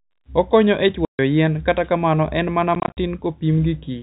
Okonyo e chwoyo yien, kata kamano, en mana matin kopim gi kich.